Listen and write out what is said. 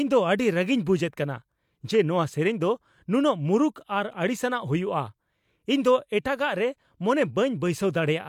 ᱤᱧ ᱫᱚ ᱟᱹᱰᱤ ᱨᱟᱹᱜᱤᱧ ᱵᱩᱡᱷᱮᱫ ᱠᱟᱱᱟ ᱡᱮ ᱱᱚᱣᱟ ᱥᱮᱨᱮᱧ ᱫᱚ ᱱᱩᱱᱟᱹᱜ ᱢᱩᱨᱩᱠ ᱟᱨ ᱟᱲᱤᱥᱟᱱᱟᱜ ᱦᱩᱭᱩᱜᱼᱟ ᱾ ᱤᱧ ᱫᱚ ᱮᱴᱟᱜᱟᱜ ᱨᱮ ᱢᱚᱱᱮ ᱵᱟᱹᱧ ᱵᱟᱹᱭᱥᱟᱹᱣ ᱫᱟᱲᱮᱭᱟᱜᱼᱟ